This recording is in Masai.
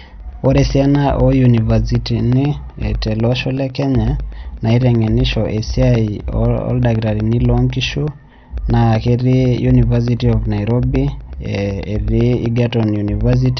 Ore esiana oo univasitini tolosho le Kenya naitengenisho esiai oldakitarini, loo nkishu naa ketii university of Nairobi. etii Egerton university,